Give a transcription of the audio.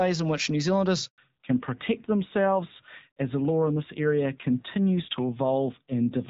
ways in which New Zealanders can protect themselves as the law in this area continues to evolve and